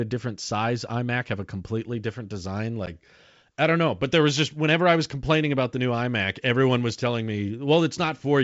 a different size iMac have a completely different design? Like, I don't know. But there was just whenever I was complaining about the new iMac, everyone was telling me, "Well, it's not for